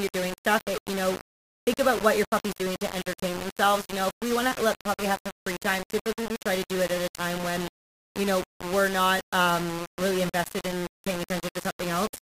you're doing stuff, it you know think about what your puppy's doing to entertain themselves. You know, if we want to let the puppy have some free time, typically we try to do it at a time when you know we're not um, really invested in paying attention to something else.